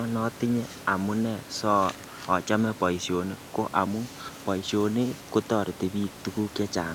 notinye amun amune so chome boisionik ko amun boisionik ko toreti biik tuguk che Chang